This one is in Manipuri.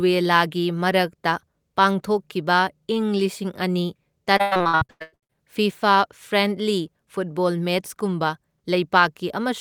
ꯚꯦꯅꯖꯨꯌꯦꯂꯥꯒꯤ ꯃꯔꯛꯇ ꯄꯥꯡꯊꯣꯛꯈꯤꯕ ꯢꯪ ꯂꯤꯁꯤꯡ ꯑꯅꯤ ꯇꯔꯥꯃꯥꯊꯣꯢ ꯐꯤꯐꯥ ꯐ꯭ꯔꯦꯟꯗꯂꯤ ꯐꯨꯠꯕꯣꯜ ꯃꯦꯆꯀꯨꯝꯕ ꯂꯩꯕꯥꯛꯀꯤ ꯑꯃꯁꯨꯡ